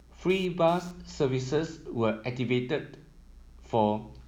free bus services were activated for